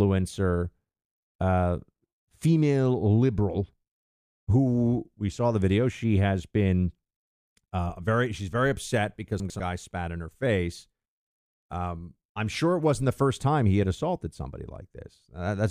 influencer, uh, female liberal, who we saw the video, she has been uh, very, she's very upset because some guy spat in her face. Um, I'm sure it wasn't the first time he had assaulted somebody like this. Uh, that's